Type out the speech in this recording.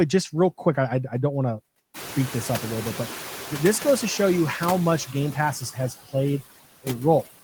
just real quick, I, I, don't want to beat this up a little bit, but th- this goes to show you how much Game Passes has played a role.